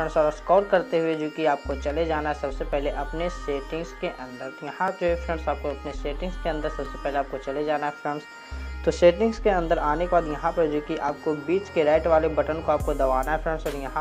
friends और scroll करते हुए जो कि आपको चले जाना है सबसे पहले अपने सेटिंग्स के अंदर तो यहाँ जो है फ्रेंड्स आपको अपने सेटिंग्स के अंदर सबसे पहले आपको चले जाना है फ्रेंड्स तो सेटिंग्स के अंदर आने के बाद यहाँ पर जो कि आपको बीच के राइट वाले बटन को आपको दबाना है फ्रेंड्स और यहाँ